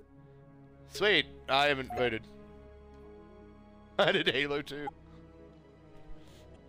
Sweet, I haven't voted. I did Halo 2.